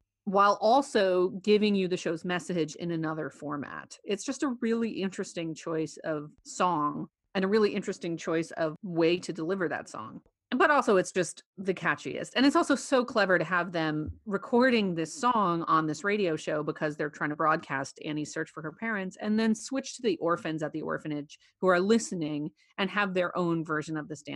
while also giving you the show's message in another format. It's just a really interesting choice of song and a really interesting choice of way to deliver that song. But also, it's just the catchiest. And it's also so clever to have them recording this song on this radio show because they're trying to broadcast Annie's search for her parents and then switch to the orphans at the orphanage who are listening and have their own version of this